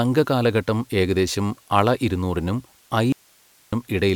സംഘകാലഘട്ടം ഏകദേശം അള ഇരുന്നൂറിനും ഐ